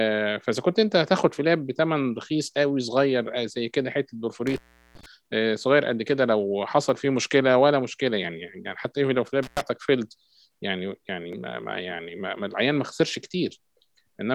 فاذا كنت انت هتاخد في لاب بتمن رخيص قوي صغير آه، زي كده حته برفوريتور آه، صغير قد كده لو حصل فيه مشكله ولا مشكله يعني يعني, يعني حتى لو في اللاب بتاعتك فيلد يعني يعني ما يعني ما, ما العيان ما خسرش كتير انما